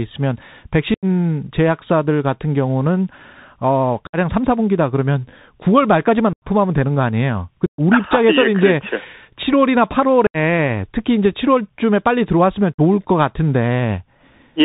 있으면 백신 제약사들 같은 경우는 어, 가령 3, 4분기다 그러면 9월 말까지만 납품하면 되는 거 아니에요. 근데 우리 아, 입장에서는 예, 이제 그렇죠. 7월이나 8월에 특히 이제 7월쯤에 빨리 들어왔으면 좋을 것 같은데 예.